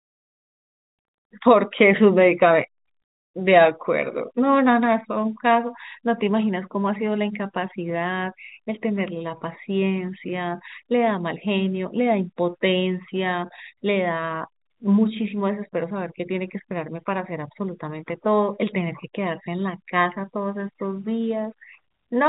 porque sus medicamentos De acuerdo. No, no, no, fue un caso. No te imaginas cómo ha sido la incapacidad, el tenerle la paciencia, le da mal genio, le da impotencia, le da muchísimo desespero saber que tiene que esperarme para hacer absolutamente todo, el tener que quedarse en la casa todos estos días. No,